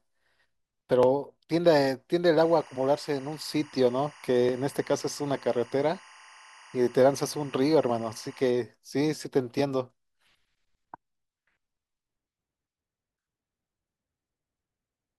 pero tiende, tiende el agua a acumularse en un sitio, ¿no? Que en este caso es una carretera y te lanzas un río, hermano. Así que sí, sí te entiendo.